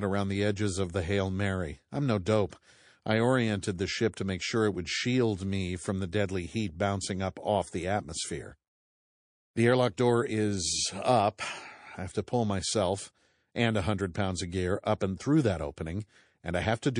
around the edges of the Hail Mary. I'm no dope. I oriented the ship to make sure it would shield me from the deadly heat bouncing up off the atmosphere. The airlock door is up. I have to pull myself and a 100 pounds of gear up and through that opening, and I have to